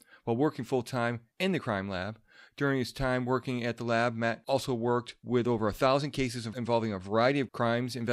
While working full time in the crime lab, during his time working at the lab, Matt also worked with over a thousand cases involving a variety of crimes